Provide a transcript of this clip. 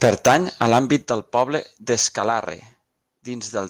Pertany a l'àmbit del poble d'Escalarre, dins del